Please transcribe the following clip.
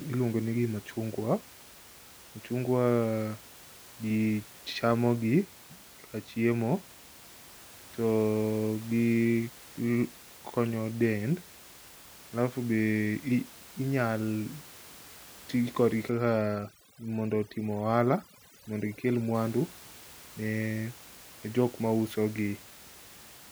iluongo negi ni machungwa. Machungwa ah jii chamogi kaka chiemo, to oh gi ii l konyo dend, alafu be ii inyal tij kodgi kaka mondo timo oala, mondo gikel mwandu ne ne jok mausogi,